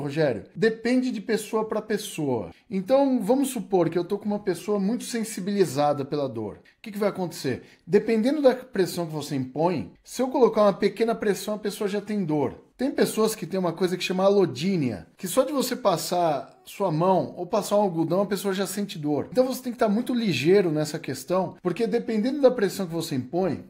Rogério? Depende de pessoa para pessoa. Então, vamos supor que eu estou com uma pessoa muito sensibilizada pela dor. O que, que vai acontecer? Dependendo da pressão que você impõe, se eu colocar uma pequena pressão, a pessoa já tem dor. Tem pessoas que têm uma coisa que chama alodínia, que só de você passar sua mão ou passar um algodão, a pessoa já sente dor. Então você tem que estar tá muito ligeiro nessa questão, porque dependendo da pressão que você impõe,